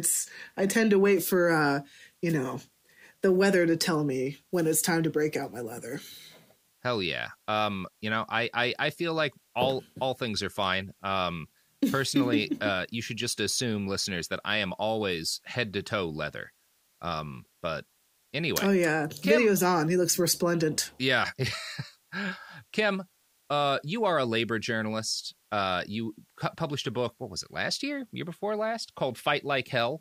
it's, I tend to wait for, uh, you know, the weather to tell me when it's time to break out my leather. Hell yeah. Um, you know, I, I, I feel like all, all things are fine. Um, personally, uh, you should just assume listeners that I am always head to toe leather. Um, but anyway. Oh yeah. Kim, Video's on. He looks resplendent. Yeah. Kim, uh, you are a labor journalist. Uh, you cu- published a book. What was it last year? Year before last, called "Fight Like Hell."